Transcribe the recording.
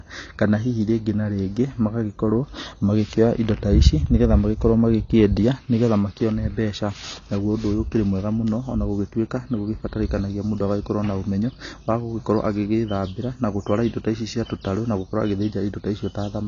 kana hihi rĩngĩ na rĩngĩ magagĩkorwo makĩoya indo ta ici nĩgetha magĩkorwo magĩkĩendia nĩgetha makĩone mbeca. Naguo ũndũ ũyũ ũkĩrĩ mwega mũno, ona gũgĩtuĩka nĩgũgĩbataranagia mũndũ agagĩkorwo na ũmenyo wa gũgĩkorwo agĩgĩthambĩra na gũtwara indo ta ici cia tũtarũ na gũkorwo agĩthĩnja indo ta icio ta